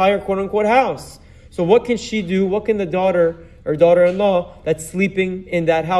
quote unquote house. So what can she do? What can the daughter or daughter-in-law that's sleeping in that house